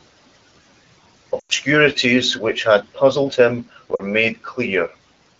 Obscurities which had puzzled him were made clear.